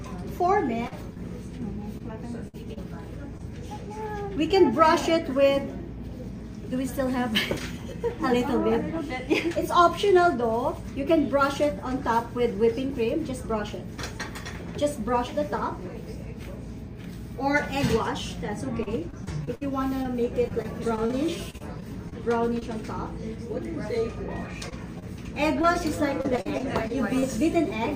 form it, we can brush it with, do we still have a little bit? It's optional though. You can brush it on top with whipping cream. Just brush it. Just brush the top. Or egg wash, that's okay. If you want to make it like brownish, brownish on top. What is egg wash? Egg wash is like the egg. You beat, beat an egg,